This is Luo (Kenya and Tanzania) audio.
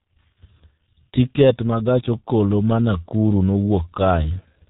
Tiket ma gach okoloma Nakuru kowuok kae